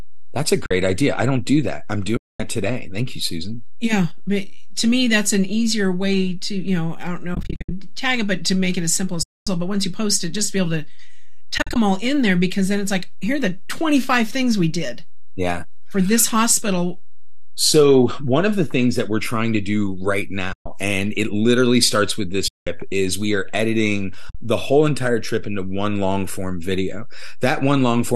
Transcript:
That's a great idea. I don't do that. I'm doing that today. Thank you, Susan. Yeah, but to me, that's an easier way to, you know, I don't know if you can tag it, but to make it as simple as possible. But once you post it, just be able to tuck them all in there because then it's like, here are the 25 things we did. Yeah for this hospital? So, one of the things that we're trying to do right now, and it literally starts with this trip, is we are editing the whole entire trip into one long form video. That one long form